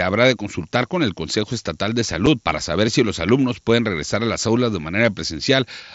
habrá de consultar con el Consejo Estatal de Salud para saber si los alumnos pueden regresar a las aulas de manera presencial,